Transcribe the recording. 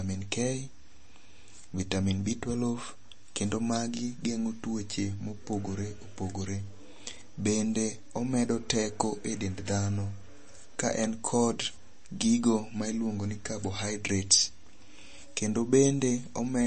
vitamin k, vitamin B12 kendo magi gengo' tuoche mopogore opogore, bende omedo teko e dend thano ka en kod gigo ma iluongo ni carbohydrate, kendo bende omedo